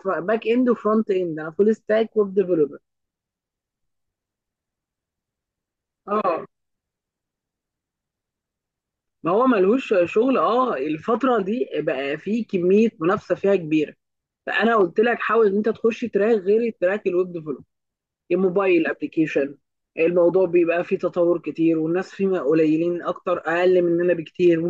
باك اند وفرونت اند انا فول ستاك ويب ديفلوبر اه ما هو ملهوش شغل اه الفترة دي بقى في كمية منافسة فيها كبيرة فأنا قلت لك حاول إن أنت تخش تراك غير التراك الويب ديفلوب الموبايل أبلكيشن الموضوع بيبقى فيه تطور كتير والناس فيه قليلين أكتر أقل مننا بكتير